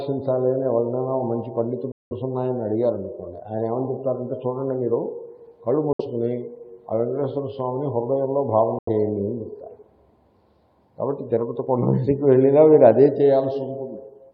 దర్శించాలి అని ఎవరినైనా మంచి పండితులు తెలుసున్నాయని అడిగారు అనుకోండి ఆయన ఏమని చెప్తారంటే చూడండి మీరు కళ్ళు మూసుకుని ఆ వెంకటేశ్వర స్వామిని హృదయంలో భావన చేయండి అని చెప్తారు కాబట్టి తిరుపతి కొండకి వెళ్ళినా మీరు అదే చేయాల్సి ఉంటుంది